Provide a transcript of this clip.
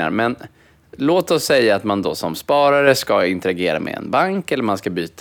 men låt oss säga att man då som sparare ska interagera med en bank eller man ska byta